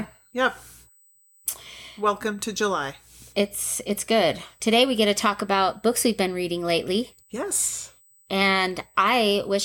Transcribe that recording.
Yep. Welcome to July. It's it's good. Today we get to talk about books we've been reading lately. Yes. And I wish